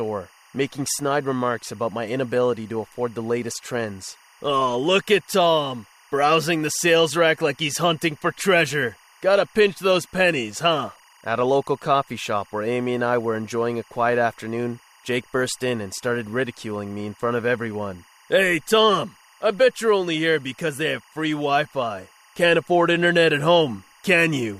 store, making snide remarks about my inability to afford the latest trends. Oh, look at Tom! Browsing the sales rack like he's hunting for treasure. Gotta pinch those pennies, huh? At a local coffee shop where Amy and I were enjoying a quiet afternoon, Jake burst in and started ridiculing me in front of everyone. Hey, Tom, I bet you're only here because they have free Wi Fi. Can't afford internet at home, can you?